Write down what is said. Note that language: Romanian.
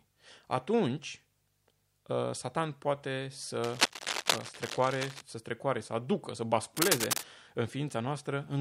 Atunci, Satan poate să strecoare, să strecoare, să aducă, să basculeze în ființa noastră